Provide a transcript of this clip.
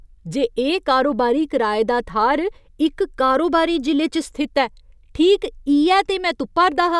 जे एह् कारोबारी कराए दा थाह्‌र इक कारोबारी जिले च स्थित ऐ। ठीक इ'यै ते में तुप्पा 'रदा हा।